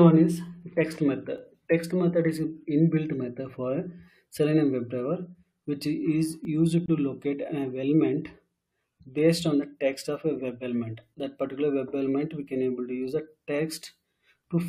one is text method. Text method is an inbuilt method for Selenium WebDriver, which is used to locate an element based on the text of a web element that particular web element we can able to use a text to